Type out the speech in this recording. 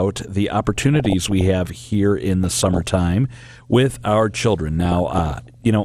the opportunities we have here in the summertime with our children. Now, uh, you know,